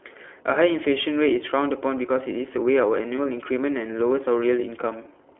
A high inflation rate is frowned upon because IT eats away our annual increment and lowers our real income